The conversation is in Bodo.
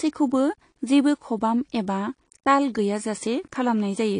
गासैखौबो जेबो खबाम एबा ताल गैयाजासे खालामनाय जायो।